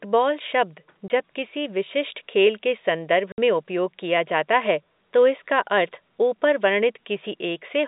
football शब्द, जब किसी विशिष्ट खेल के संदर्भ में उपयोग किया जाता है, तो इसका अर्थ ऊपर वर्णित किसी एक से